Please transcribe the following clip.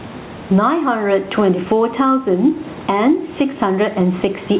nine hundred twenty four thousand and six hundred and sixty